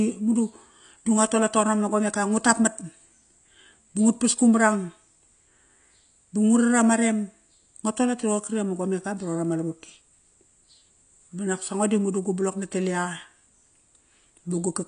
madu, di ngua tualat toqor nama gomeka. Ngu tap mat. Ba ngut pas ku mrang. Ba ngu rat ama rem. Ngua tualat ta roqor kri ama gomek da roqorkri ama lavopki. Ba naksa ngo di madu go blok net e liaqa. Ba gu